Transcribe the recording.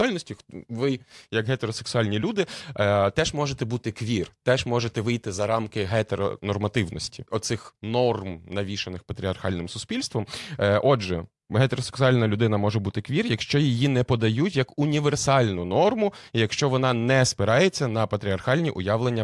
сексуальності, ви, як гетеросексуальні люди, е, теж можете бути квір, теж можете вийти за рамки гетеронормативності, оцих норм, навішаних патріархальним суспільством. Е, отже, гетеросексуальна людина може бути квір, якщо її не подають як універсальну норму, якщо вона не спирається на патріархальні уявлення